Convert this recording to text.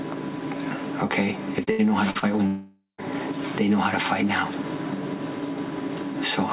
Okay? If they didn't know how to fight when they know how to fight now. So